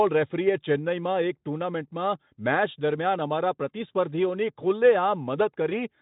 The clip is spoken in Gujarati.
રેફરીએ ચેન્નાઈમાં એક ટૂર્નામેન્ટમાં મેચ દરમિયાન અમારા પ્રતિસ્પર્ધીઓની ખુલ્લેઆમ મદદ કરી